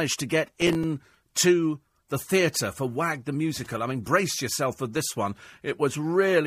to get in to the theatre for Wag the Musical? I mean, brace yourself for this one. It was really,